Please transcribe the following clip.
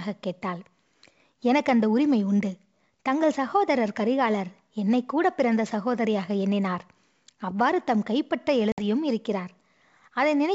கேட்டாள் எனக்கு அந்த உரிமை உண்டு தங்கள் சகோதரர் கரிகாலர் என்னை கூட பிறந்த சகோதரியாக எண்ணினார் அவ்வாறு தம் கைப்பட்ட எழுதியும் இருக்கிறார் அதை